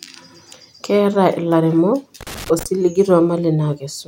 Keeta ilairemok osiligi too mali naikesu.